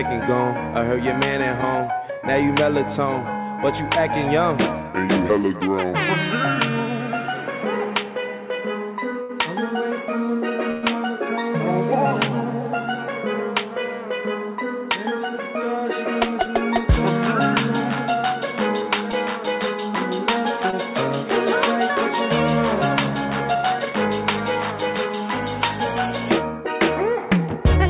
second gone. I heard your man at home. Now you melatonin, but you acting young. And you hella grown.